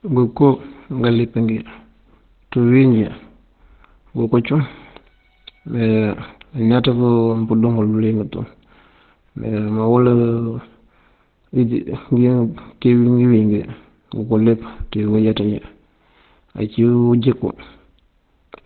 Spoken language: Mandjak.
Ngënko ngalíp ngí ţí biwínjí, ngoko cum mee añaţ pëndú ngël bëliyëng tú. Me mawël ţí ngíwín ngí ngonko líp ţí uweejáaţ injí ací: unjënkú